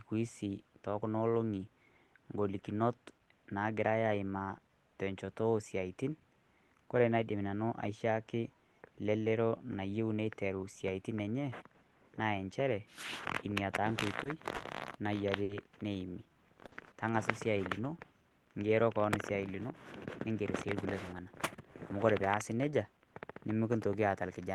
sikuizi tokunaa olong'i ng'olikonot nagirai aimaa tenshotoo osiatin kore naidim nanuu aishaaki lelero nayeu neiteruu siatin enyee naa ensheree inia taa nkoitei nayarii neimii. Tangasuu siai linoo ning'er sii lkulie tung'anaa amu kore peasii nejaa nimikintookii aata